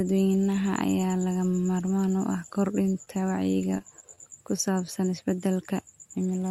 dadweynaha ayaa lagama maarmaan u ah kordhinta wacyiga ku saabsan isbeddelka cimilada.